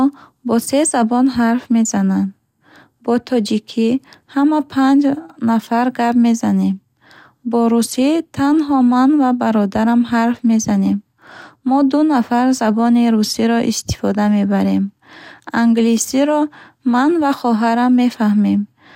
бо се забон ҳарф мезананд. Бо тоҷикӣ ҳама панҷ нафар гап мезанем. Бо русӣ танҳо ман ва бародарам ҳарф мезанем. Мо ду нафар забони русиро истифода мебарем. Англисиро ман ва хоҳарам мефаҳмем,